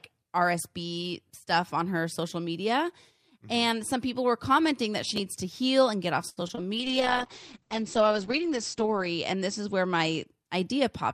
RSB stuff on her social media. Mm-hmm. And some people were commenting that she needs to heal and get off social media. And so I was reading this story, and this is where my idea popped